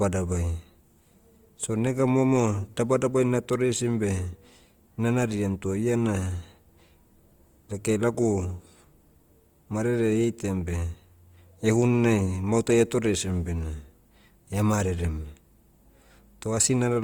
dabadabai. So nega momo dabadabai natore isim beh, na nariam toh iana, lakiai lagu, marere eitaiam beh, hehuninai mautai etoreisim bena, marerem. Toh asi nalaloa